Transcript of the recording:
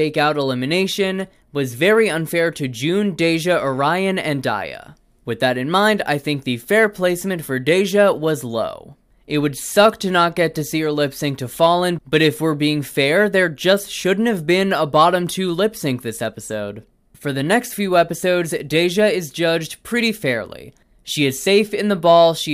out elimination was very unfair to June, Deja, Orion, and Daya. With that in mind, I think the fair placement for Deja was low. It would suck to not get to see her lip sync to Fallen, but if we're being fair, there just shouldn't have been a bottom two lip sync this episode. For the next few episodes, Deja is judged pretty fairly. She is safe in the ball, she